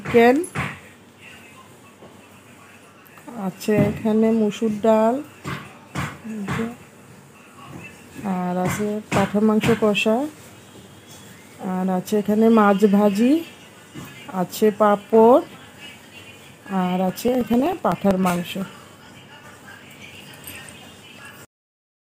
chicken আছে এখানে মুসুর ডাল আর আছে পাঠা মাংস কষা আর আছে এখানে মাছ ভাজি আছে পাঁপড় আর আছে এখানে পাঠার মাংস